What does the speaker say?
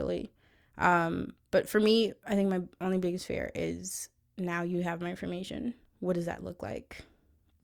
Um, but for me, I think my only biggest fear is now you have my information. What does that look like?